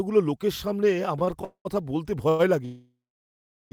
এতগুলো লোকের সামনে আমার কথা বলতে ভয় লাগে।